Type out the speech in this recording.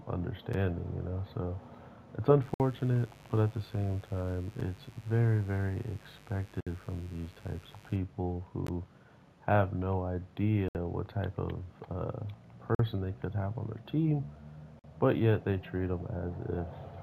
understanding. You know, so it's unfortunate, but at the same time, it's very, very expected from these types of people who have no idea what type of uh, person they could have on their team, but yet they treat them as if